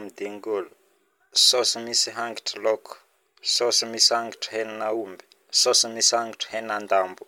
am dingolo, saosy misy hangitry loko, saosy misy hangitry hainamby, saosy misy hangitry henadambo